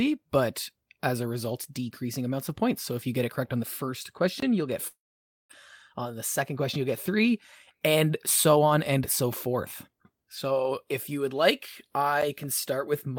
but as a result, decreasing amounts of points. So if you get it correct on the first question, you'll get On the second question, you'll get three, and so on and so forth. So if you would like, I can start with